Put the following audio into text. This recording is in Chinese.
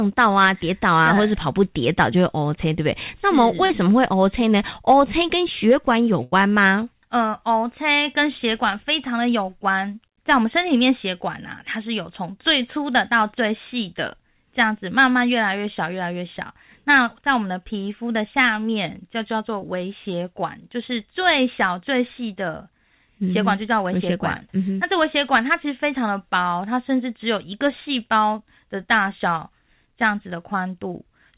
到啊、跌倒啊，或者是跑步跌倒就会 O 车，对不对？那么为什么会 O 车呢？o 车跟血管有关吗？呃，o 车跟血管非常的有关。在我们身体里面，血管啊，它是有从最粗的到最细的，这样子慢慢越来越小，越来越小。那在我们的皮肤的下面，就叫做微血管，就是最小最细的。血管就叫微血管，那这微血管它其实非常的薄，它甚至只有一个细胞的大小这样子的宽度，